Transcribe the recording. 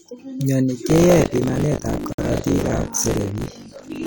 Mnyeni keyae bimanet ab karotik ak seberik.